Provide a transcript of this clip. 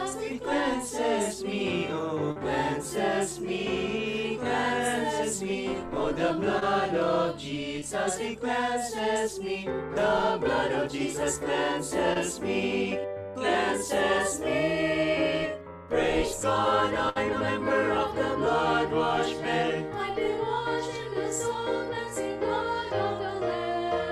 me, cleanses me. Oh, the blood of Jesus, it cleanses me. The blood of Jesus cleanses me, cleanses me. Praise God, I'm a member of the blood washed man. I've been washed in the soul blood of the